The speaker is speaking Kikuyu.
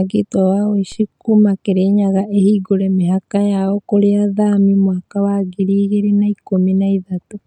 wa ũici kuuma kĩrĩnyaga ĩhingũre mĩhaka yao kwa athami mwaka wa ngiri igĩrĩ na ikũmi na ithatũ